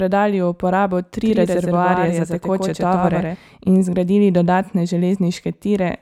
predali v uporabo tri rezervoarje za tekoče tovore in zgradili dodatne železniške tire